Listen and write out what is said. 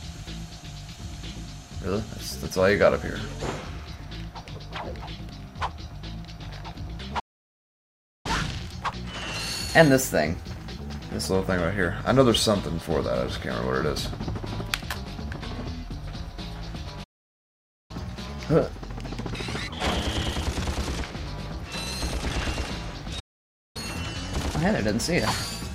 Really? That's, that's all you got up here. And this thing. This little thing right here. I know there's something for that, I just can't remember what it is. Huh. Oh, Heather didn't see it.